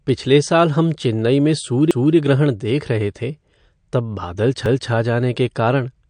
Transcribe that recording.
पिछले साल हम चेन्नई में सूर्य ग्रहण देख रहे थे तब बादल छा जाने के कारण